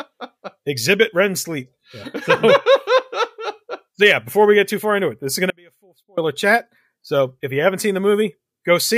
Exhibit REM sleep. Yeah. So, so, yeah, before we get too far into it, this is going to spoiler chat. So if you haven't seen the movie, go see